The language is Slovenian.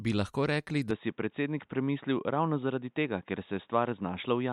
Bi lahko rekli, da si je predsednik premislil ravno zaradi tega, ker se je stvar znašla v